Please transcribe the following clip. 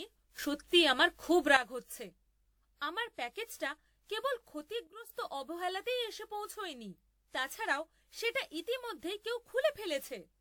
সত্যিই আমার খুব রাগ হচ্ছে । আমার প্যাকেজটা কেবল ক্ষতিগ্রস্ত অবহেলাতেই এসে পৌঁছয়নি, তাছাড়াও সেটা ইতিমধ্যেই কেউ খুলে ফেলেছে!